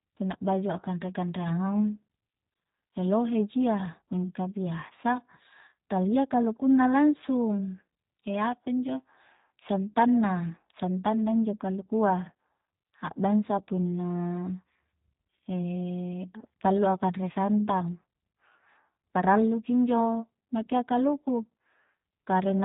punna a'baju a kanre-kanreangang lohe ji iya mingka talia kalukunna langsung apanjo santang na-santang na injo kalukua abangsa punna pallu a kanre santang parallu ki injo makea kaluku ka arenna